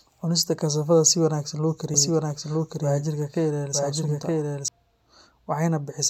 cunista kasafada si wanaagsan loo kariyey waxay jirka ka ilaalisaa sunta, waxayna bixisaa